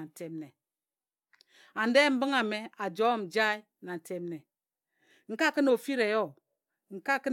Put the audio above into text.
ntem nne and de mbinghe ama ojo m jae na ntem nne, nka kun ofireyo, nka kun